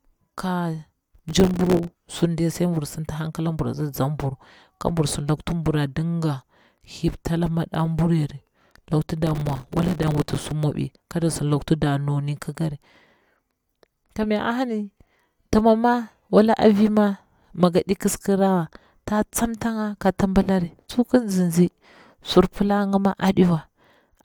Kah mjirburu sun diya sai bur sin ti hankala bur atsi nzaburu ka bur sidi laku ti bura dinga liptala maɗaburayare laku ti da mwa wala dan wuti su mwabi kada sin lakuti da nuni ƙikari kamnya a hanani timama wala afiyi ma mi gaɗi kis kirawa ta tsamtanga kata tibillari tsu ƙi tsitsi, ki tsi sur pila nga ma adiwa